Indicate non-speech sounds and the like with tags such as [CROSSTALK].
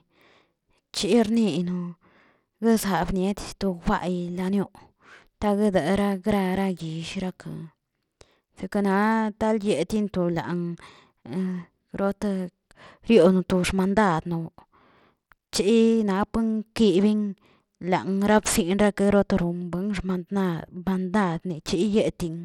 chirnino dezadbniet to bay lanioꞌ, tagadaꞌra grarayillraka zeknaꞌ talyetin to lanꞌ [HESITATION] rota rioni to xmandadno chi napan kibin langran bsingaretoron buinxo na mandadne yiyetin